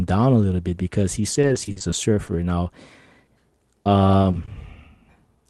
down a little bit because he says he's a surfer now. Um,